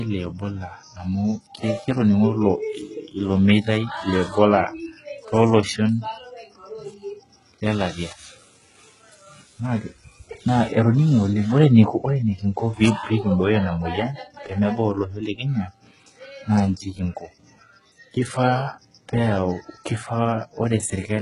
le ebola amu katoning'o ilo meitai le ebola tolooshon lelatia naa ketoninge oleng Ore enekingo peekimbooyo ina muoyian pee meebau ele osho le Kenya naa nchi kingo ; kifaa ore serkali